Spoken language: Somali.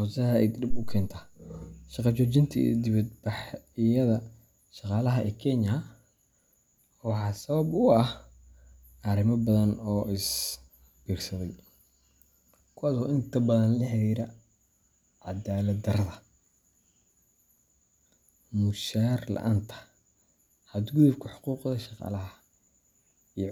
oo zaid dib u kenta. Shaqo joojinta iyo dibadbaxyada shaqaalaha ee Kenya waxaa sabab u ah arrimo badan oo is biirsaday, kuwaas oo inta badan la xiriira cadaalad darrada, mushahar la’aanta, xadgudubka xuquuqda shaqaalaha, iyo